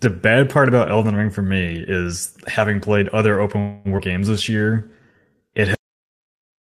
the bad part about Elden Ring for me is having played other open world games this year. It has